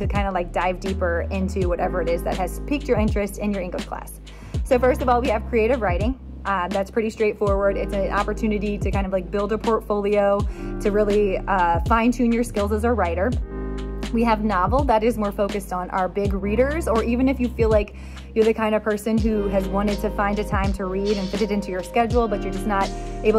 kind of like dive deeper into whatever it is that has piqued your interest in your English class. So first of all, we have creative writing. Uh, that's pretty straightforward. It's an opportunity to kind of like build a portfolio, to really uh, fine tune your skills as a writer. We have novel that is more focused on our big readers, or even if you feel like you're the kind of person who has wanted to find a time to read and fit it into your schedule, but you're just not able